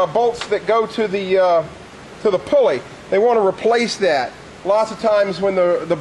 bolts that go to the, uh, to the pulley. They want to replace that. Lots of times when the, the